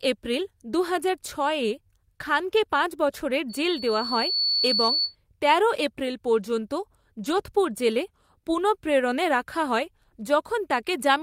April দুহাজার ছয়ে, খানকে পাঁচ বছরের জেল দেওয়া হয় এবং তেরো এপ্রিল পর্যন্ত যোধপুর জেলে পুনঃপ্রেরণে রাখা হয় যখন তাঁকে জামিন